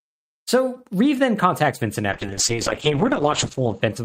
so reeve then contacts vincent after this and he's like hey we're gonna launch a full offensive